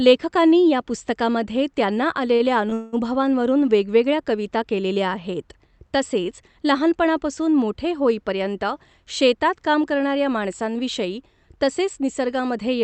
लेखकांनी या पुस्तकामध्ये त्यांना आलेल्या अनुभवांवरून वेगवेगळ्या कविता केलेल्या आहेत तसेच लहानपणापासून मोठे होईपर्यत शेतात काम करणाऱ्या माणसांविषयी तसेच निसर्गामध्ये